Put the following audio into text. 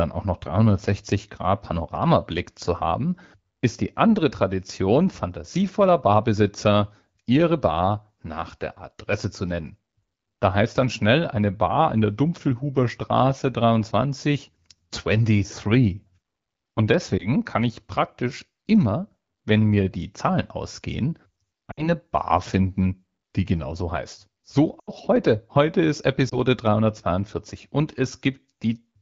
dann auch noch 360 Grad Panoramablick zu haben, ist die andere Tradition fantasievoller Barbesitzer, ihre Bar nach der Adresse zu nennen. Da heißt dann schnell eine Bar in der Dumpfelhuberstraße 23 23. Und deswegen kann ich praktisch immer, wenn mir die Zahlen ausgehen, eine Bar finden, die genauso heißt. So auch heute. Heute ist Episode 342 und es gibt die